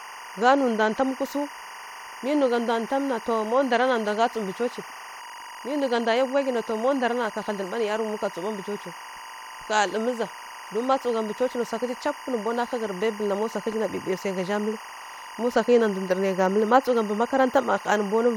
gha nǝ ndwa ntamǝ kusǝw, mi nǝ gha ndwa ntamǝ na, to má ndwara na to ndwa gha tsǝw mbǝ coci. Mi nǝ gha ndwa yá gudlyaghyi na, to ma ndwara na hadlǝn ɓa nǝ ˈyarǝghumǝw ká tsǝw ɓa mbǝ. Cociw ƙha lǝ miza don má tsǝw gha coci na swa ghǝzǝ capǝ nǝ mbwa nwa ká gha rǝ baiɓǝl na, má swa ghǝzǝ na ɓǝɓai swai gha zha mǝlǝ má tsǝw gha mbǝ makaranta má ƙha nǝ mbwa mǝlǝ mbǝ